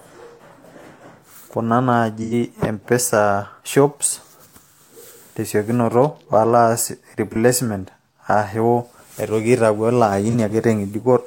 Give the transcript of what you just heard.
kuna naaji M-PESA shops ,tesiokinoto palaa aas replacement ashu aitoki aitayu elaini ake